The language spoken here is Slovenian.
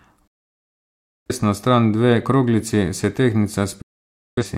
desno stran dve kroglici, se tehtnica uravnovesi.